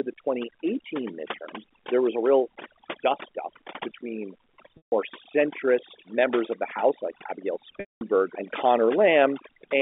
the 2018 midterms, there was a real dust up between more centrist members of the House, like Abigail Spanberg and Connor Lamb,